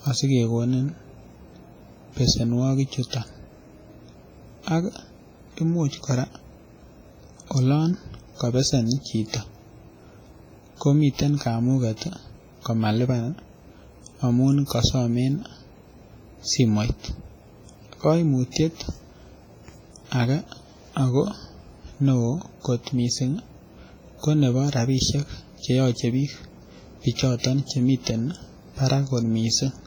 asikokonin besenuokik choto ak imuche koraa olon kobesen choto ko miten kamuget komalipan amun kosome simoit. Koimutye age ako neo missing ko nebo rabishek cheyoche bik bichotom chemiten barak kot missing.